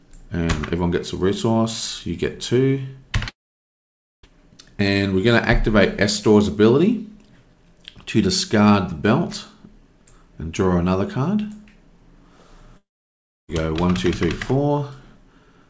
And everyone gets a resource. You get two. And we're going to activate Estor's ability to discard the belt and draw another card. to go one, two, three, four.